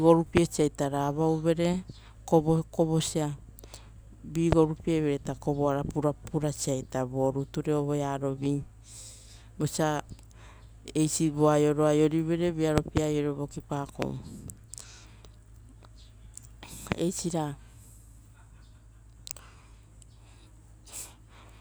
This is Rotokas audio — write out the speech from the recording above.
gorupiesa ita ra avauvere kovokovosia. Vi gorupievereita kovoara pura paraita voruture ovaiarovi, vosia eisi vo aioro aiorivere vearopie aioro vokipakou. Eisira,